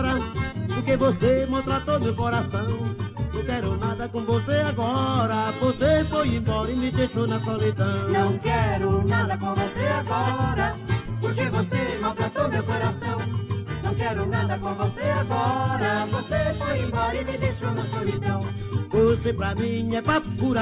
Porque você maltratou meu coração. Não quero nada nada com você agora. Você foi embora e me deixou na solidão. Não quero nada com você agora, porque você maltratou meu coração. Não quero nada com você agora. Você foi embora e me deixou na solidão. Você pra mim é papo